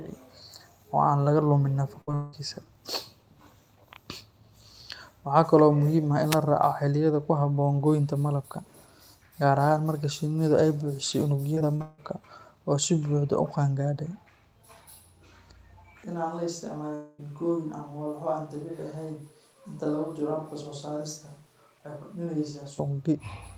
oo aan laga lumin nafaqooyinkiisa. Waxaa kale oo muhiim ah in la raaco xilliyada ku habboon goynta malabka, gaar ahaan marka shinnidu ay buuxisay unugyada malabka oo si buuxda u qaan gaadhay. In aan la isticmaalin kiimikooyin ama walxo aan dabiici ahayn inta lagu jiro habka soosaarista waxay kordhinaysaa